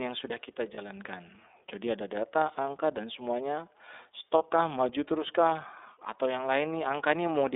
yang sudah kita jalankan. Jadi ada data, angka dan semuanya. Stopkah, maju teruskah, atau yang lain nih angka ini mau